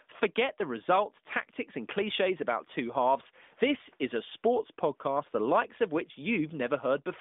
Forget the results, tactics, and cliches about two halves. This is a sports podcast, the likes of which you've never heard